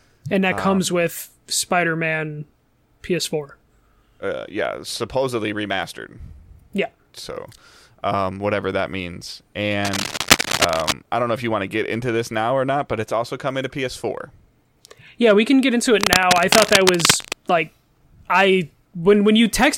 And that uh, comes um, with Spider-Man PS4. Uh, yeah, supposedly remastered. Yeah. So, um, whatever that means, and um, I don't know if you want to get into this now or not, but it's also coming to PS4. Yeah, we can get into it now. I thought that was like I when when you texted